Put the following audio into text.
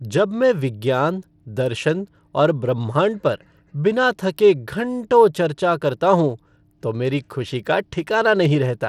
जब मैं विज्ञान, दर्शन और ब्रह्मांड पर बिना थके घंटों चर्चा करता हूँ तो मेरी खुशी का ठिकाना नहीं रहता।